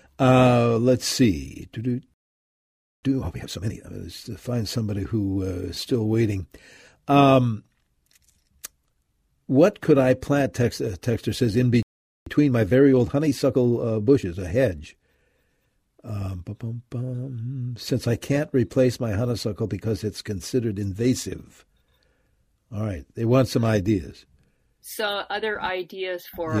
Uh, let's see. Do-do-do. Oh, we have so many. I was to find somebody who uh, is still waiting. Um, what could I plant? Text, uh, Texter says, in between my very old honeysuckle uh, bushes, a hedge. Um, bum, bum, since I can't replace my honeysuckle because it's considered invasive. All right, they want some ideas. So, other ideas for